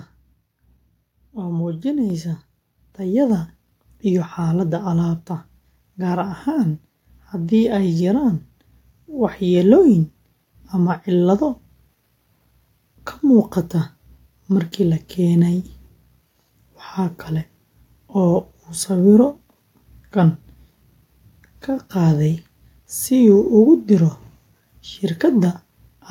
oo muujinaysa tayada iyo xaaladda alaabta, gaar ahaan haddii ay jiraan waxyeellooyin ama cillado ka muuqda markii la keenay. Waxa kale oo uu sawiro ka qaaday si uu ugu diro shirkadda